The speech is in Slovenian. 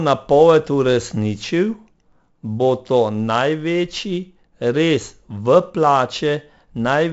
napoved uresničil, bo to največji rez v plače